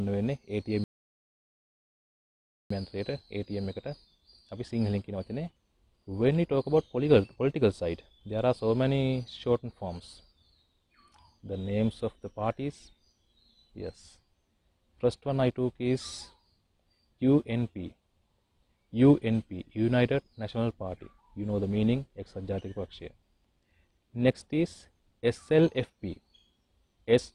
ATM यंत्र ATM एक अभी सिंह लिंक way when you talk about polical political said they are so many short forms the names of the party just one E to keys U N P U N P United National Party you know the meaning एक सज्जाति पक्ष next is S L F P S